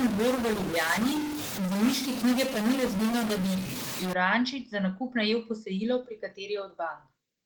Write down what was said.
dvoru v Ljubljani, iz zemljiške knjige pa ni razvidno, da bi Jurančič za nakup najel posojilo pri kateri od bank.